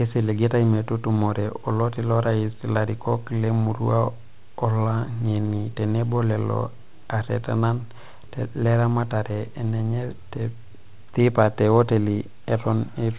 Kisiligitay metutumore oloti lorais ilarikok lemurua olangeni tenebo lelo aretenan le ramatare eneye teipa te hoteli eton eitu